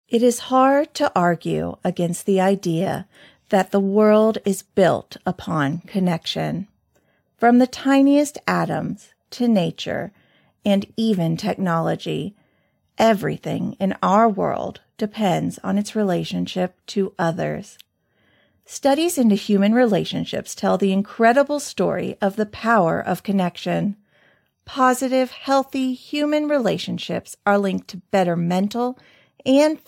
It is hard to argue against the idea that the world is built upon connection. From the tiniest atoms to nature and even technology, everything in our world depends on its relationship to others. Studies into human relationships tell the incredible story of the power of connection. Positive, healthy human relationships are linked to better mental and